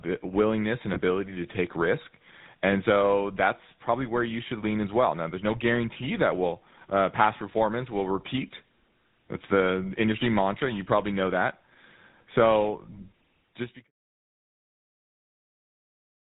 willingness and ability to take risk. And so that's probably where you should lean as well. Now, there's no guarantee that will uh, past performance will repeat. That's the industry mantra. You probably know that. So just because it has happened doesn't mean it's going to happen in